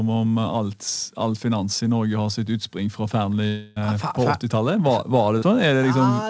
om alt, all finans i Norge har sitt utspring fra Fearnley eh, på 80-tallet. Var, var, det sånn? Er det, liksom... ja,